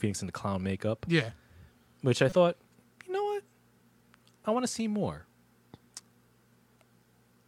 Phoenix in the clown makeup. Yeah, which I thought, you know what, I want to see more.